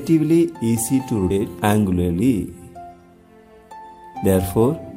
relatively easy to rotate angularly. Therefore,